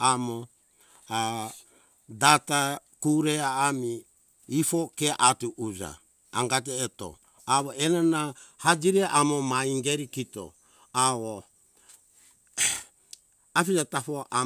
amo ah data kure ami ifo ke atu uza angato eto awo enana ajeri amo mai ingeri kito awo afije tafo